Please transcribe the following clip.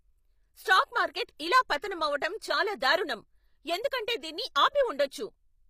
Stock market ఇలా పతనం అవటం చాలా దారుణం, ఎందుకంటే దీన్ని ఆపి ఉండొచ్చు.